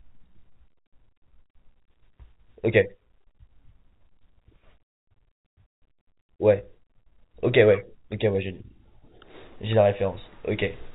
ok, ouais, ok, ouais, ok, ouais, j'ai j'ai la référence. Ok,